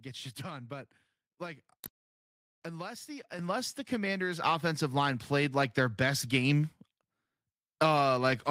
get shit done. But like, unless the unless the Commanders' offensive line played like their best game, uh, like